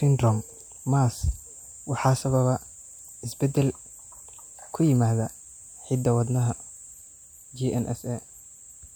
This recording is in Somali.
syndrome (MAS) waxaa sababa isbeddel (isbedel) ku yimaada hidda-wadaha GNAS.